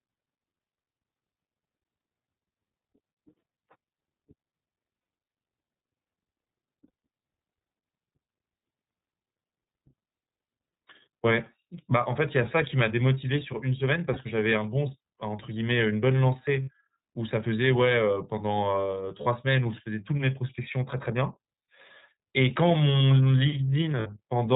Ouais. Bah, en fait, il y a ça qui m'a démotivé sur une semaine parce que j'avais un bon, entre guillemets, une bonne lancée où ça faisait, ouais, euh, pendant euh, trois semaines où je faisais toutes mes prospections très, très bien. Et quand mon LinkedIn pendant